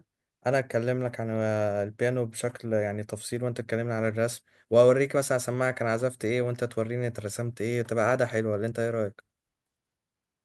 انا اتكلم لك عن آه، البيانو بشكل يعني تفصيل وانت تكلمني عن الرسم واوريك مثلا اسمعك انا عزفت ايه وانت توريني انت رسمت ايه تبقى قاعدة حلوة اللي انت ايه رأيك